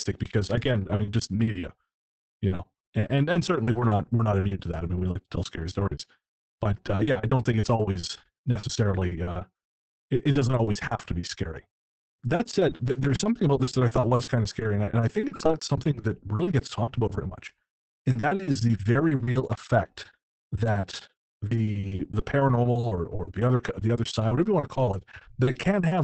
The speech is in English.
because again, I mean, just media, you know, and and, and certainly we're not we're not immune to that. I mean, we like to tell scary stories, but uh, yeah, I don't think it's always necessarily. Uh, it, it, doesn't always have to be scary. That said, th- there's something about this that I thought was kind of scary, and I, and I think it's not something that really gets talked about very much, and that is the very real effect that the the paranormal or or the other the other side, whatever you want to call it, that it can have